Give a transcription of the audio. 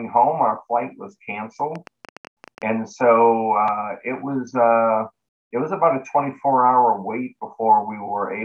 home our flight was canceled and so it was it was about a 24 hour wait before we were